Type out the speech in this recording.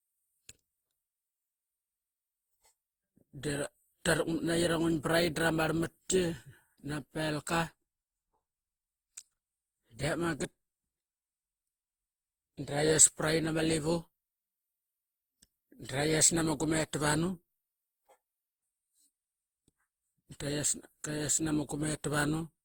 dera taraqmatnai era nguin braki dra marl matki nama pelka dep magat draies prai na ma livu dra ies na ma gumet tavanu da qaies nama gumet tavanu.